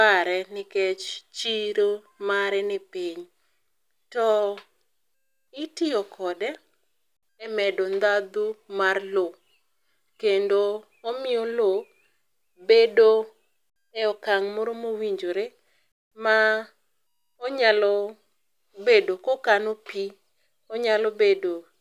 ware nikech chiro mare ni piny. To itiyo kode e medo dhandhu mar loo .Kendo omiyo loo bedo e okang' moro ma owinjore ma onyalo bedo ka okano pi, onyalo bedo